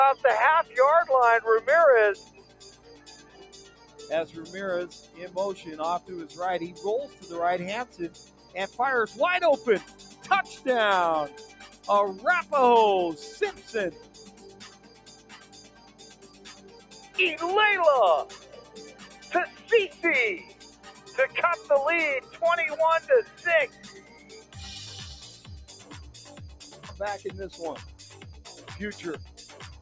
about the half yard line. Ramirez as Ramirez in motion off to his right. He rolls to the right, Hanson, and fires wide open. Touchdown! Arapahoe Simpson. Elayla to Cece to cut the lead 21 to 6. I'm back in this one. Future.